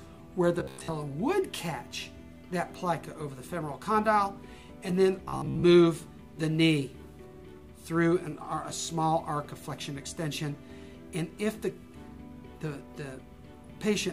where the patella would catch that plica over the femoral condyle, and then I'll move the knee through an, a small arc of flexion extension. And if the, the, the patient